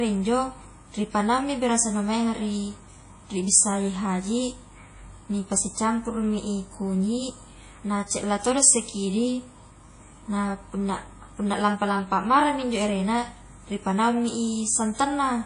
injo ripanaungmi berasa nu manga ri, ribissai haji nipasi campurumi i kunyi, na cella todo sikidi nah punna, punna lampa-lampa marami injo erena ripanaungmi i santanna,